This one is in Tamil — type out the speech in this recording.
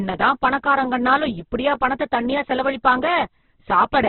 என்ன தான் பணக்காரங்கன்னாலும் இப்படியா பணத்த தண்ணியா செலவழிப்பாங்க. சாப்பாடெல்லாம்